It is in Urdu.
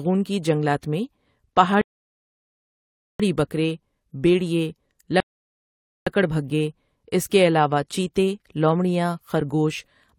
زرغون کی جنگلات میں پہاڑی بکرے بیڑئئے لکڑبھگے اس کے علاوہ چیتے لومڑیاں خرگوش